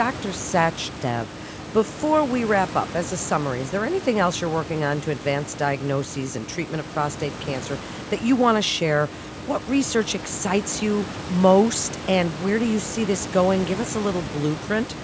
Dr. Sachdev, before we wrap up, as a summary, is there anything else you're working on to advance diagnoses and treatment of prostate cancer that you want to share? What research excites you most, and where do you see this going? Give us a little blueprint